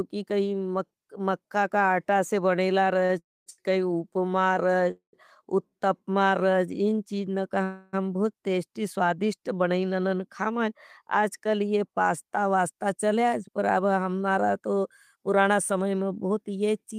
कि काई मक्खा का आटा से बनेला रज। काई उपमा रज, उत्तपमा रज, इन चीजन का हम बहुत तेस्टी, स्वादिष्ट बनेला ननन खामाज। आजकल ये पास्ता वास्ता चले आज, पर आब हमारा तो पुराना समय में बहुत ये